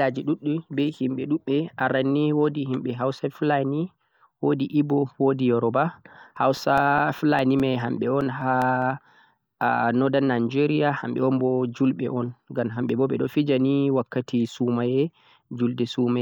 ni wo'di himɓe Hausa fulani, wo'di Igbo, wo'di Yoruba. Hausa fulani mai hamɓe un ha northern Nigeria hamɓe un bo julɓe un, ngam hamɓe bo ɓe ɗo fija ni wakkati sumaye, julde sumaye